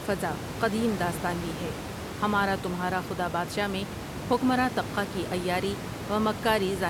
فضا قدیم داستانوی ہے ہمارا تمہارا خدا بادشاہ میں حکمراں طبقہ کی عیاری و مکاری